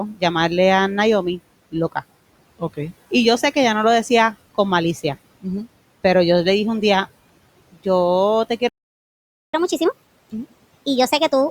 llamarle a Naomi loca. Ok. Y yo sé que ella no lo decía con malicia, pero yo le dije un día, yo te quiero muchísimo. Y yo sé que tú